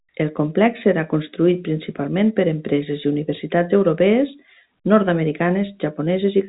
El complex serà construït principalment per empreses i universitats europees, nord-americanes, japoneses i